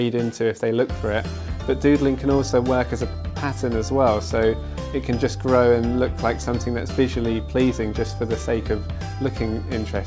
read into if they look for it. But doodling can also work as a pattern as well. So it can just grow and look like something that's visually pleasing just for the sake of looking interesting,